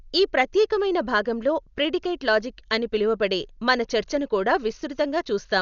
ఈ ప్రత్యేకమైన భాగంలో ప్రిడికేట్ లాజిక్ అని పిలువబడే మన చర్చను కూడా విస్తృుతంగా చూస్తాము.